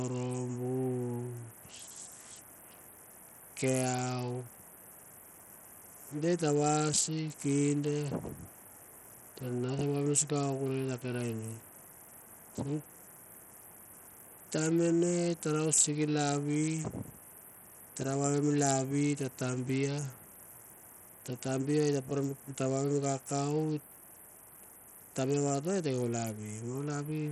kean di te vagi kinde nga ra kenda dia taim mane out ta ra siki laviou te vasi kinde nga ra kenda dia taim mane out ta ra siki lavi ou te va vie mi lavi u tambea u ta poro mi